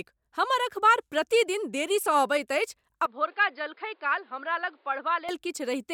हमर अखबार प्रतिदिन देरीसँ अबैत अछि आ भोरका जलखैकाल हमरा लग पढ़बालेल किछु रहिते